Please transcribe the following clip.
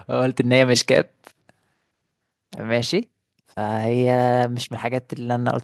قلت إن هي مش كاب ماشي فهي مش من الحاجات اللي انا قلت